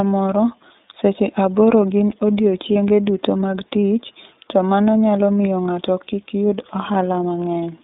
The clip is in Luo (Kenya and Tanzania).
moro, seche aboro gin odiechienge duto mag tich, to mano nyalo miyo ng'ato kik yud ohala mang'eny.